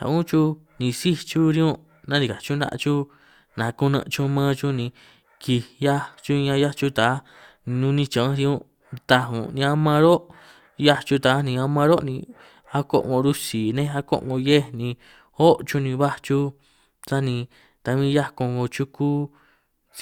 ta ún chuj, ni síj chuj riñun' nanikàj chuj 'na' chuj nakuna' chuj maan chuj, ni kij 'hiaj chuj ñan 'hiaj chuj taj nun ninj chìñanj riñun ta ùn' ni aman rô' 'hiaj chuj tanj, ni aman rô' ni ako' 'ngo rutsì nej ako' 'ngo hiej ni ô' chuj ni baj chuj, sani ta bin 'hiaj 'ngo 'ngo chuku si